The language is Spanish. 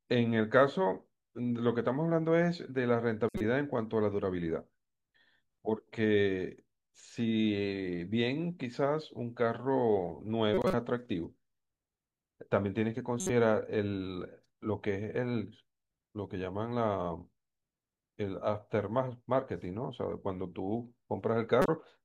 en el caso, mm, lo que estamos hablando es de la rentabilidad en cuanto a la durabilidad, porque si bien quizás un carro nuevo es atractivo, también tienes que considerar el, lo que es el, lo que llaman la, el aftermarketing, ¿no? O sea, cuando tú compras el carro